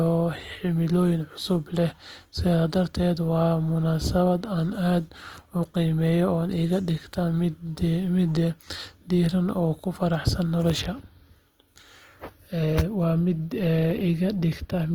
himilooyin cusub leh sidaa darteed waa munaasabad aan aad u qiimeeyo oo iga dhigta mid dhiirran oo ku faraxsan nolosha.